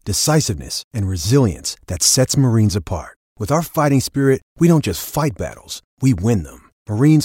decisiveness, and resilience that sets Marines apart. With our fighting spirit, we don't just fight battles, we win them. Marines